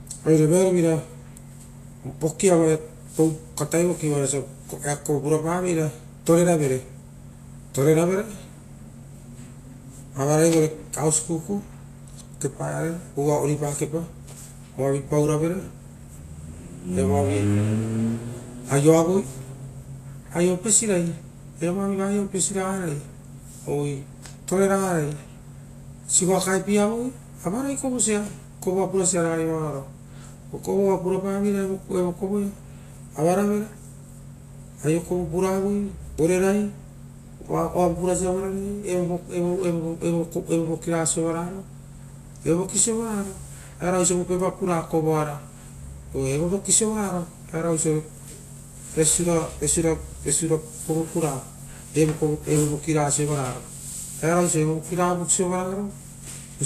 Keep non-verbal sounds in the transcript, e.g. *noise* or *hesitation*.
Oire vearo vira vokia vao ia katai voki vaoia vosa eake kovo pura paveira. Roreravere, tore ravere avarai vore aio oripa kepa voavi pauravere *noise* aioavere aio opesira evoa aio opesira gara toreragarai sigoa ouavere, kaepie avoi avarai kovosia. Kovoa pura sia ragai varo. Vokovo oa pura paveira evo kevo ia avaravere, aiokovo puraroi vorerei oavu purasia *hesitation* evo vokira ga sovavaroia evovia sovararo eara ga vosa vopera pura kovoara oo evo voia sovararo oaia oisio voresiura kovo pura evo vokiraga sovararo, earaga osa evo vokiaraga sovararo